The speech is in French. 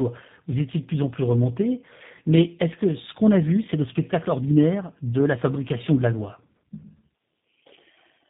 jours, vous étiez de plus en plus remonté. Mais est-ce que ce qu'on a vu, c'est le spectacle ordinaire de la fabrication de la loi